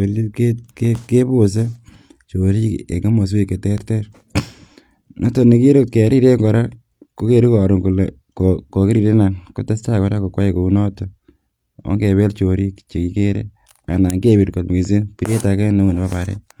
chorindet kebose chorik en komoswek cheterter, noton nekikere ng'ot keriren kora kokere koron kolee kokirirenan kotestai kora koyai Kou noton, ong'ebel chorik chekikere anan kebir kot mising biret akee neu nebo baret.